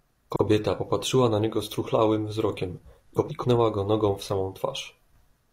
"Kobieta popatrzyła na niego struchlałym wzrokiem i kopnęła go nogą w samą twarz."